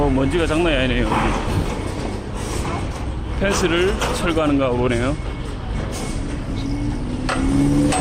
어 먼지가 장난이 아니네요 펜스를 철거하는가 보네요